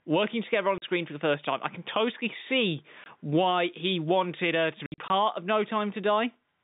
working together on screen for the first time. I can totally see why he wanted her to be part of No Time to Die.